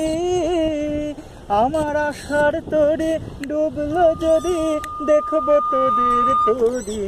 আমার আশার তোরে ডুবলো যদি দেখবো তোদের তোরে